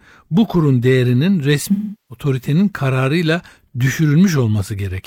bu kurun değerinin resmi otoritenin kararıyla düşürülmüş olması gerekir.